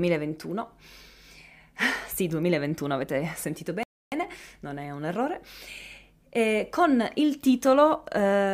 2021. Sì, 2021 avete sentito bene, non è un errore. Eh, con il titolo